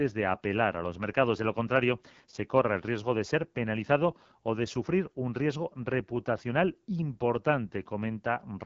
de apelar a los mercados. De lo contrario, se corre el riesgo de ser penalizado o de sufrir un riesgo reputacional importante, comenta